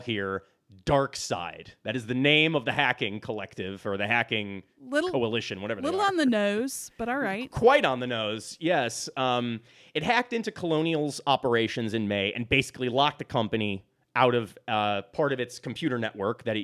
here, Dark Side. That is the name of the hacking collective or the hacking little, coalition, whatever. Little on the nose, but all right. Quite on the nose, yes. Um, it hacked into Colonial's operations in May and basically locked the company out of uh, part of its computer network that it